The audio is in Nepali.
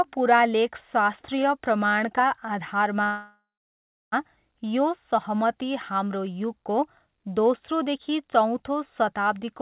पुरालेखशास्त्रीय प्रमाणका आधारमा यो सहमति हाम्रो युगको दोस्रोदेखि चौथो शताब्दीको